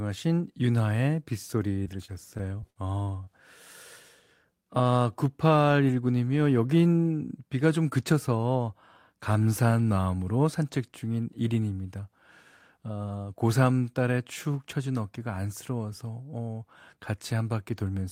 신청하신 윤하의 빗소리 들으셨어요. 어. 아, 9819님이요. 여긴 비가 좀 그쳐서 감사한 마음으로 산책 중인 1인입니다. 어, 아, 고3 딸의 축 처진 어깨가 안쓰러워서, 어, 같이 한 바퀴 돌면서